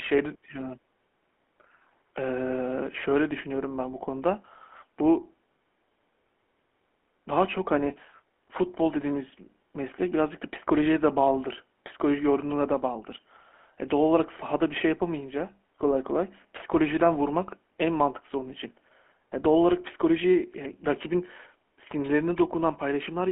şeyde eee, şöyle düşünüyorum ben bu konuda. Bu Daha çok hani futbol dediğimiz meslek birazcık da psikolojiye de bağlıdır. Psikoloji yorumuna da bağlıdır. E, doğal olarak sahada bir şey yapamayınca kolay kolay psikolojiden vurmak en mantıklısı onun için. E, doğal olarak psikoloji e, rakibin sinirlerine dokunan paylaşımlar